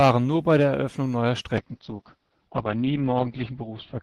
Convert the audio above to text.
fahren nur bei der Eröffnung neuer Strecken Zug, aber nie im morgendlichen Berufsverkehr.